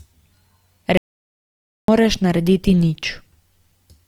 moreš narediti nič.